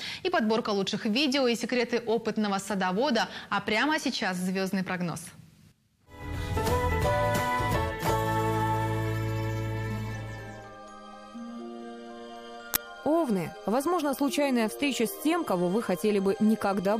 И подборка лучших видео, и секреты опытного садовода. А прямо сейчас звездный прогноз. главное, возможно, случайная встреча с тем, кого вы хотели бы никогда